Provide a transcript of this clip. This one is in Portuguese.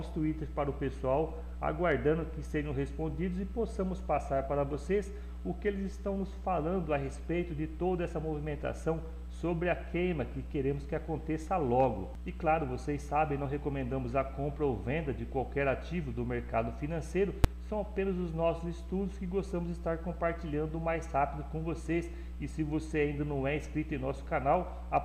tweets para o pessoal, aguardando que sejam respondidos e possamos passar para vocês o que eles estão nos falando a respeito de toda essa movimentação sobre a queima que queremos que aconteça logo. E claro, vocês sabem, não recomendamos a compra ou venda de qualquer ativo do mercado financeiro, são apenas os nossos estudos que gostamos de estar compartilhando mais rápido com vocês. E se você ainda não é inscrito em nosso canal,